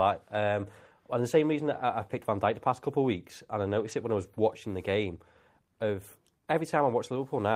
that. Um, and the same reason I, I picked Van Dijk the past couple of weeks, and I noticed it when I was watching the game. Of every time I watch Liverpool